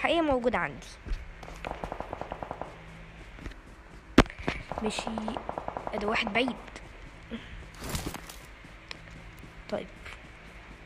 الحقيقه موجود عندي ماشي ده واحد بعيد طيب